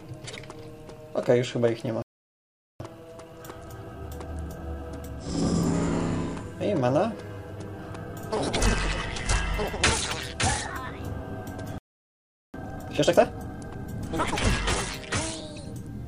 Okej, okay, już chyba ich nie ma. Ej, mana? Coś jeszcze chce?